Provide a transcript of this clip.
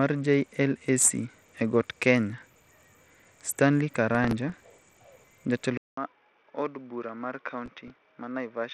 mar JLAC e got kenya, Stanley Karanja (jatelo ma od bura mar kaonti ma Naivasha